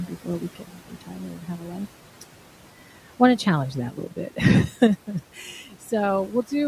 before we can retire and have a life? I want to challenge that a little bit. so we'll do